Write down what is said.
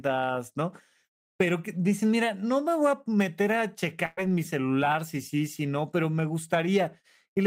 sesentas, ¿no? Pero que dicen, mira, no me voy a meter a checar en mi celular si sí, si no, pero me gustaría. Y